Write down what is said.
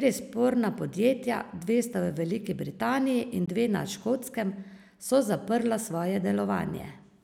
sporna podjetja, dve sta v Veliki Britaniji in dve na Škotskem, so zaprla svoje delovanje.